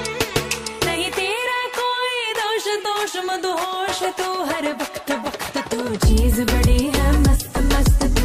तो हर वक्त वक्त तो चीज बड़ी है